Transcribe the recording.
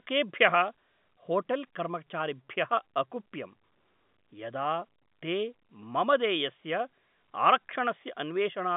होटेल्कर्मचारिभ्यः अकुप्यं, यदा ते मम देयस्य आरक्षणस्य अन्वेषणार्थं